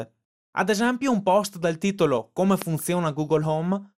Ad esempio un post dal titolo Come funziona Google Home